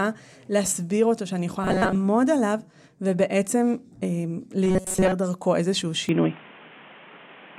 להסביר אותו, שאני יכולה לעמוד עליו ובעצם אה, לייצר דרכו איזשהו שינוי.